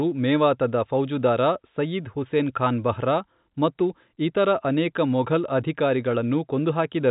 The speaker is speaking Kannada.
ಮೇವಾತದ ಫೌಜುದಾರ ಸಯ್ಯಿದ್ ಹುಸೇನ್ ಖಾನ್ ಬರ್ಹಾ ಮತ್ತು ಇತರ ಅನೇಕ ಮೊಘಲ್ ಅಧಿಕಾರಿಗಳನ್ನು ಕೊಂದು ಹಾಕಿದರು.